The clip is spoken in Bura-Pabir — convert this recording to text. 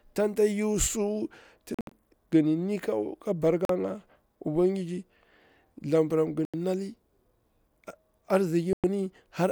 gani arziki nagini